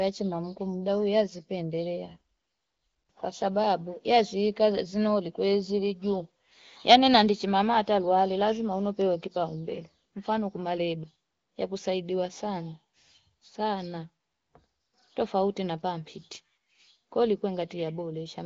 achima Mungu yazipendelea kwasababu yaazikazi zinoulikweli zili juu yan nandi chimamaa hata luale lazima unopewe kipaumbele mfano kumaleba yakusaidiwa sna sana sanaa tofauti na pampiti kwahiyo kungatia bo lesha